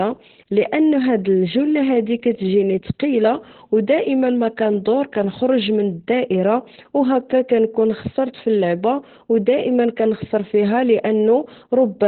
والاصدقاء ديالي. نمشيو نزورو العائلة ونمشيو لشي بلاصة زوينة ناكل فيها ومنبعد نتمشى واحد المدة طويلة وخصوصا جنب البحر كيكون واحد الاحساس زوين بزاف نفرغ الطاقة السلبيه ديالي ونجلس اكبر وقت ممكن